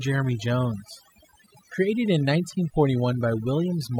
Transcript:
Jeremy Jones. Created in 1941 by Williams